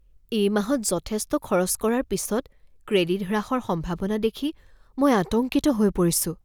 এই মাহত যথেষ্ট খৰচ কৰাৰ পিছত ক্ৰেডিট হ্ৰাসৰ সম্ভাৱনা দেখি মই আতংকিত হৈ পৰিছোঁ।